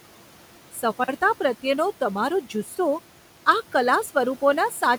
સફળતા પ્રત્યેનો તમારો જુસ્સો આ કલા સ્વરૂપોના સાચા